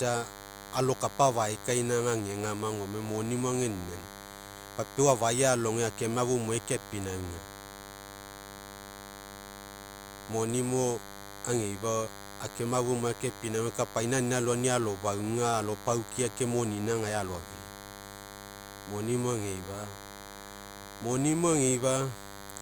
loisa alokapa afaekaina aga agegama gome moni ageniniani papiau afai aloge akemai afumuai akepinauga moni mo ageifa akemai afumuai akepinauga kapaina anina alofauga alopaukia ke monina gae aloafia moni mo ageifa, moni mo ageifa